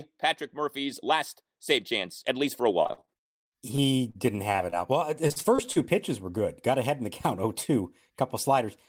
Patrick Murphy's last save chance, at least for a while. He didn't have it out. Well, his first two pitches were good. Got ahead in the count, 0 2, a couple sliders,